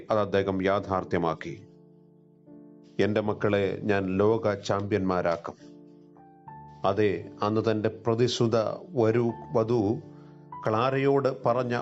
അത് അദ്ദേഹം യാഥാർത്ഥ്യമാക്കി എൻ്റെ മക്കളെ ഞാൻ ലോക ചാമ്പ്യന്മാരാക്കും അതെ അന്ന് തൻ്റെ പ്രതിസുത വരു വധു ക്ലാരയോട് പറഞ്ഞ